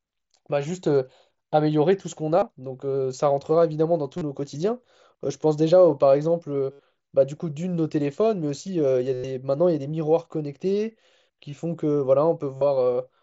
va juste euh, améliorer tout ce qu'on a. Donc euh, ça rentrera évidemment dans tous nos quotidiens. Euh, je pense déjà, au- par exemple, euh, bah, du coup, d'une, nos téléphones, mais aussi, euh, il y a des, maintenant, il y a des miroirs connectés qui font que, voilà, on peut voir euh,